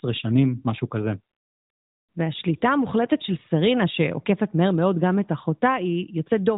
שנים, משהו כזה. והשליטה המוחלטת של סרינה, שעוקפת מהר מאוד גם את אחותה, היא יוצאת